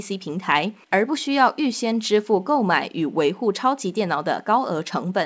平台，而不需要预先支付购买与维护超级电脑的高额成本。